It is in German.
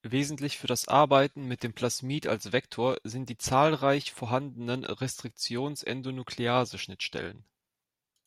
Wesentlich für das Arbeiten mit dem Plasmid als Vektor sind die zahlreich vorhandenen Restriktionsendonuclease-Schnittstellen.